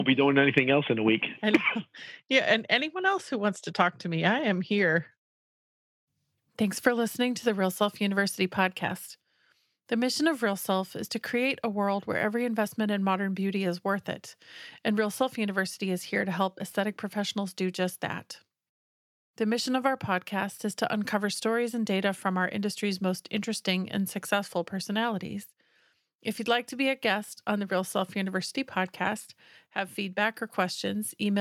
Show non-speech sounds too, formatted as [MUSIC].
won't be doing anything else in a week. [LAUGHS] yeah, and anyone else who wants to talk to me, I am here. Thanks for listening to the Real Self University podcast. The mission of Real Self is to create a world where every investment in modern beauty is worth it, and Real Self University is here to help aesthetic professionals do just that. The mission of our podcast is to uncover stories and data from our industry's most interesting and successful personalities. If you'd like to be a guest on the Real Self University podcast, have feedback or questions, email